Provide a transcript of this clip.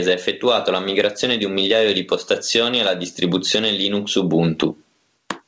ha effettuato la migrazione di un migliaio di postazioni alla distribuzione Linux Ubuntu.